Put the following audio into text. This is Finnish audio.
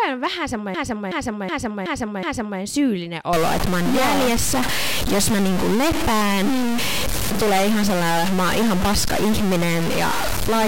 ajan vähän semmoinen syyllinen olo, että mä oon Joo. jäljessä, jos mä niin kuin lepään, hmm. tulee ihan sellainen, että mä oon ihan paska ihminen ja laiska. Hmm. Että pitäisi